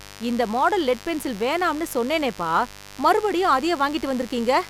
இந்த model lead pencil வேணாம்னு சொன்னேனே பா! மறுபடியும் அதையே வாங்கிட்டு வந்திருக்கீங்க!